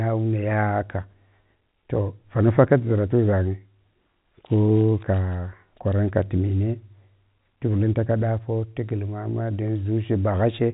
nayaka, to fanafaka zira tudʒange gu ka kwaranka tumine tuvulantaka ɗafo, tugul mama, dunʒuch baghache,